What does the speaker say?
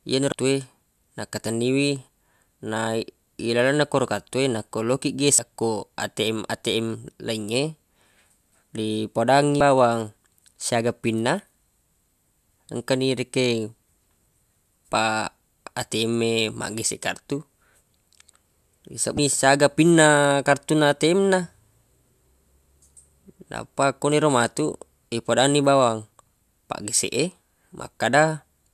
Yenaro kartu e nakkatenniwi na ilalenna yero kartu e narekko meloq kiq geseq akko ATM-ATM laingnge le pedangngi bawang siaga pinna engka ni rekeng pa ATM e maggeseq kartu isebuq ni siaga pinna kartunna ATM na nappa ko niro matu ipedanni bawang paggeseq e makkeda